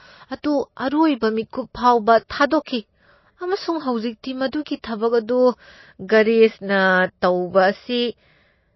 ꯑꯗꯨ ꯑꯔꯣꯏꯕ ꯃꯤꯀꯨꯞ ꯐꯥꯎꯕ ꯊꯥꯗꯣꯛꯈꯤ, ꯑꯃꯁꯨꯡ ꯍꯧꯖꯤꯛꯇꯤ ꯃꯗꯨꯒꯤ ꯊꯕꯛ ꯑꯗꯨ ꯒꯔꯦꯖꯅ ꯇꯧꯕ ꯑꯁꯤ